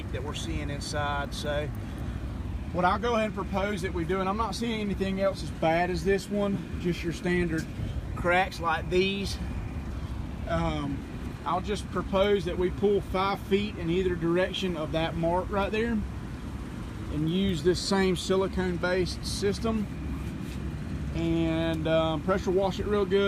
that we're seeing inside. So what I'll go ahead and propose that we do, and I'm not seeing anything else as bad as this one, just your standard cracks like these. Um, I'll just propose that we pull five feet in either direction of that mark right there and use this same silicone based system and um, pressure wash it real good,